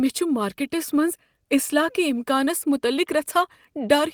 مےٚ چھ مارکٮ۪ٹس منٛز اصلاح کہ امکانس متعلق رژھاہ ڈر